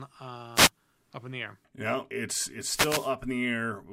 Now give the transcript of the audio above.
uh, up in the air? No, it's it's still up in the air.